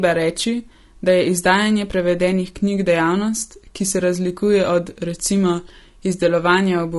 reči, da je izdajanje prevedenih knjig dejavnost, ki se razlikuje od, recimo, izdelovanja